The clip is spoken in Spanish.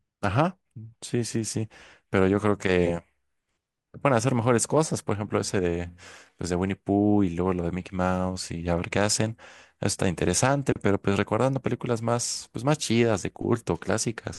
Ajá, sí, sí, sí, pero yo creo que pueden hacer mejores cosas, por ejemplo, ese de, pues de Winnie Pooh y luego lo de Mickey Mouse y a ver qué hacen. Eso está interesante, pero pues recordando películas más, pues más chidas, de culto, clásicas,